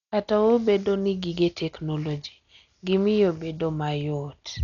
Kata obedo ni gige teknoloji gi miyo bedo mayot